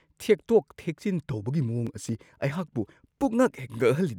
ꯊꯦꯛꯇꯣꯛ-ꯊꯦꯡꯆꯤꯟ ꯇꯧꯕꯒꯤ ꯃꯋꯣꯡ ꯑꯁꯤ ꯑꯩꯍꯥꯛꯄꯨ ꯄꯨꯛꯉꯛꯍꯦꯛ -ꯉꯛꯍꯜꯂꯤꯗꯥ